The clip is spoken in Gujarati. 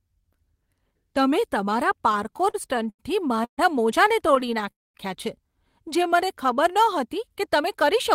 તમે તમારા પાર્કોર સ્ટંટથી મારા મોજાને તોડી નાખ્યા છે, જે મને ખબર નહોતી કે તમે કરી